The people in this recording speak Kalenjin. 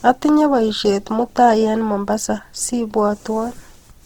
Atinye baishet mutal eng Mombasa ,sibwatwa.